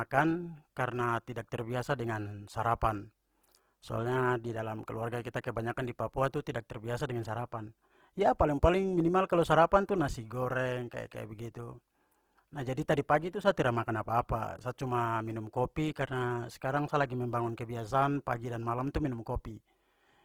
makan karena tidak terbiasa dengan sarapan. Soalnya di dalam keluarga kita kebanyakan di papua tu tidak terbiasa dengan sarapan. Ya, paling-paling minimal kalau sarapan tu nasi goreng kayak-kayak begitu. Jadi, tadi pagi tu sa tidak makan apa-apa sa cuma minum kopi karena sekarang sa lagi membangun kebiasaan pagi dan malam itu minum kopi.